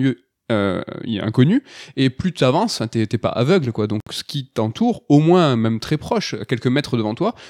lieu euh, inconnu, et plus tu avances, t'es pas aveugle, quoi. Donc, ce qui t'entoure, au moins, même très proche, quelques mètres devant toi,